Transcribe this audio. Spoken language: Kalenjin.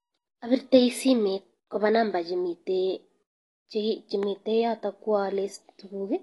Abirtei simet koba nambait chemiten yoto kwolen tukuk